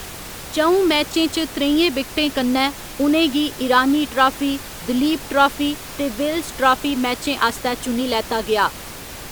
च'ऊं मैचें च त्रेइयें विकेटें कन्नै, उ'नें गी ईरानी ट्राफी, दलीप ट्राफी ते विल्स ट्राफी मैचें आस्तै चुनी लैता गेआ।